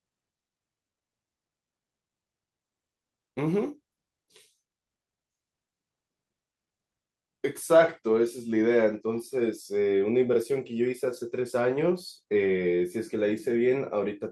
ujú. Exacto, esa es la idea. Entonces, eh, una inversión que yo hice hace tres años, eh, si es que la hice bien, ahorita